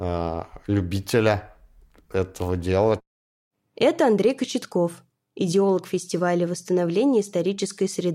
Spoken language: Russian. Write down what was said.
э, любителя этого дела. Это Андрей Кочетков, идеолог фестиваля восстановления исторической среды